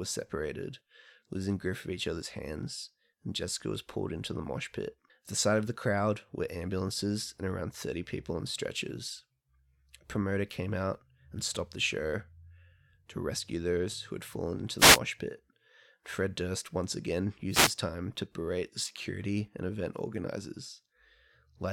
were separated, losing grip of each other's hands, and Jessica was pulled into the mosh pit the side of the crowd were ambulances and around 30 people on stretchers. A promoter came out and stopped the show to rescue those who had fallen into the mosh pit. Fred Durst once again used his time to berate the security and event organizers.